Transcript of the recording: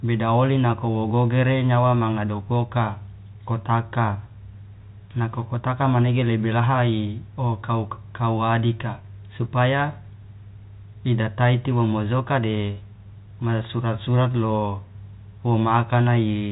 beda oli nako wo gogere nyawa manga doku oka kotaka nako kotako manege lebe laha o kau- kauwa dika supaya idaiti wo mojoka de ma surat surat lo woma akana i